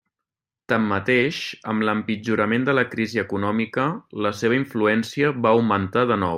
Tanmateix, amb l'empitjorament de la crisi econòmica, la seva influència va augmentar de nou.